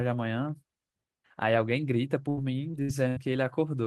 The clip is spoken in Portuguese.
da manhã. Aí alguém grita por mim, dizendo que ele acordou.